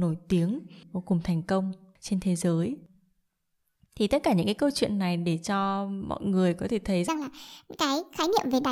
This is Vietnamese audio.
nổi tiếng vô cùng thành công trên thế giới thì tất cả những cái câu chuyện này để cho mọi người có thể thấy rằng là cái khái niệm về đáy